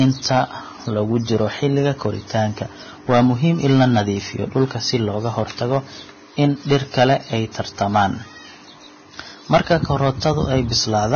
Inta lagu jiro xilliga koritaanka, waa muhiim in la nadiifiyo dhulka si looga hortago in dhir kale ay tartamaan. Marka karootadu ay bislaadaan,